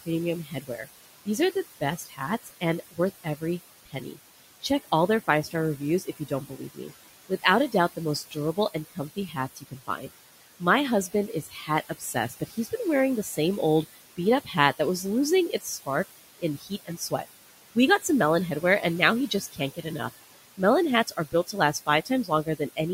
Premium Headwear. These are the best hats and worth every penny. Check all their five star reviews if you don't believe me. Without a doubt, the most durable and comfy hats you can find. My husband is hat obsessed, but he's been wearing the same old beat up hat that was losing its spark in heat and sweat. We got some melin headwear, and now he just can't get enough. Melin hats are built to last five times longer than any